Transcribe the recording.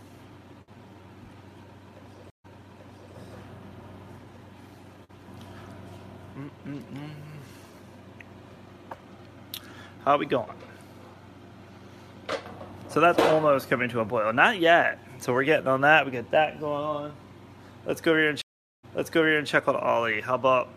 And are we going? So that's almost coming to a boil. Not yet. So we're getting on that. We get that going on. Let's go over here and check on Ollie. How about